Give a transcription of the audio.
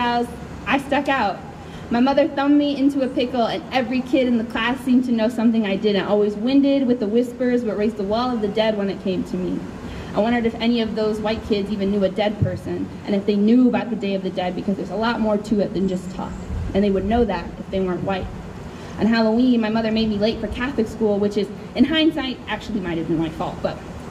eyebrows, I stuck out. My mother thumbed me into a pickle, and every kid in the class seemed to know something I didn't, always winded with the whispers, but raised the wall of the dead when it came to me. I wondered if any of those white kids even knew a dead person, and if they knew about the Day of the Dead, because there's a lot more to it than just talk. And they would know that if they weren't white. On Halloween, my mother made me late for Catholic school, which is, in hindsight, actually might have been my fault, but